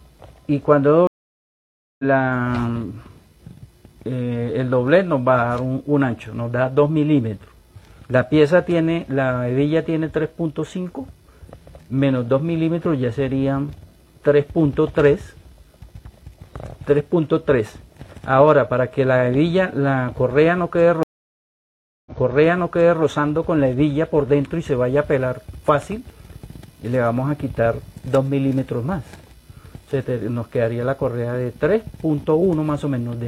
Y cuando doblamos, la, eh, el doblez nos va a dar un ancho, nos da 2 milímetros. La pieza tiene, la hebilla tiene 3.5, menos 2 milímetros ya serían 3.3. 3.3. Ahora, para que la hebilla, la correa no quede rozando con la hebilla por dentro y se vaya a pelar fácil, le vamos a quitar 2 milímetros más. nos quedaría la correa de 3.1 más o menos de